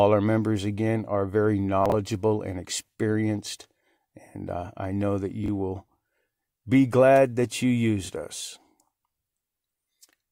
All our members, again, are very knowledgeable and experienced, and uh, I know that you will be glad that you used us.